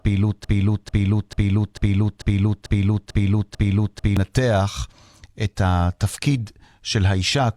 מנתח את התפקיד של האישה